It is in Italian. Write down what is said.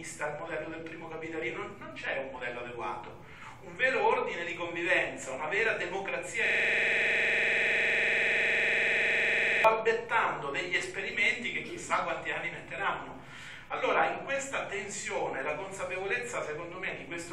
il modello del primo capitalismo, non c'è un modello adeguato un vero ordine di convivenza, una vera democrazia balbettando degli esperimenti che chissà quanti anni metteranno. Allora, in questa tensione, la consapevolezza, secondo me, di questo